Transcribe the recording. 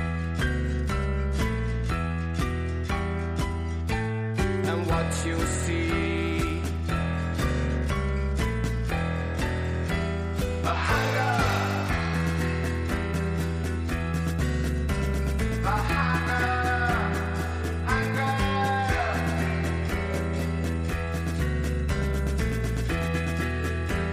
and what you see.